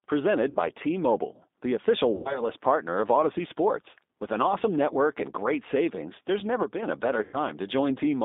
Presented by T Mobile, the official partner of Audacy Sports. With an awesome network and great savings, there's never been a better time to join T